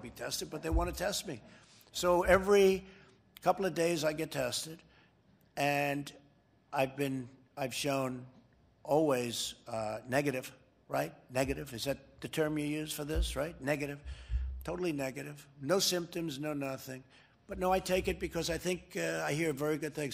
be tested, but they want to test me. So every couple of days I get tested, and I've been I've shown always uh, negative, right? Negative is that the term you use for this, right? Negative, totally negative. No symptoms, no nothing. But no, I take it because I think uh, I hear very good things.